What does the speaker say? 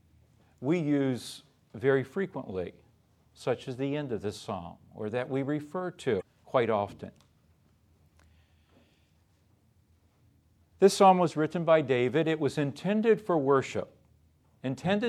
we use very frequently, such as the end of this psalm, or that we refer to quite often. This psalm was written by David. It was intended for worship, intended